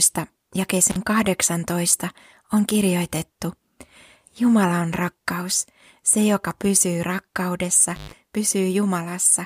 jakeeseen 18 on kirjoitettu Jumala on rakkaus. Se, joka pysyy rakkaudessa, pysyy Jumalassa